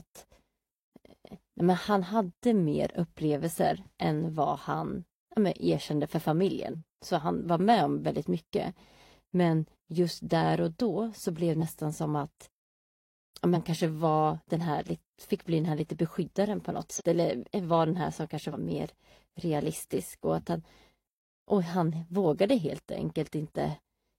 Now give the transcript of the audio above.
att eh, men han hade mer upplevelser än vad han men, erkände för familjen Mm. Så han var med om väldigt mycket. Men just där och då så blev nästan som att ja, men kanske var den här, fick bli den här lite beskyddaren på något sätt. Eller eh, var den här som kanske mer realistisk och att han, och han vågade helt enkelt inte